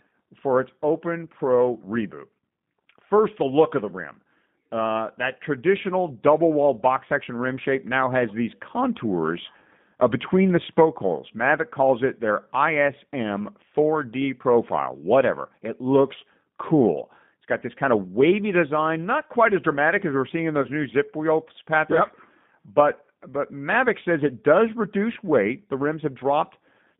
for its Open Pro reboot. First, the look of the rim. Uh, that traditional double walled box section rim shape now has these contours uh, between the spoke holes. Mavic calls it their ISM 4D profile, whatever. It looks cool. It's got this kind of wavy design, not quite as dramatic as we're seeing in those new Zipp wheels, Patrick. Yep. But but Mavic says it does reduce weight. The rims have dropped